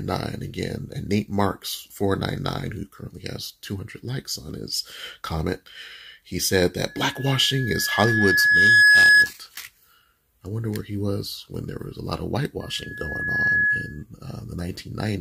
again, and Nate Marks 499, who currently has 200 likes on his comment. He said that blackwashing is Hollywood's main talent. I wonder where he was when there was a lot of whitewashing going on in uh, the 1990s.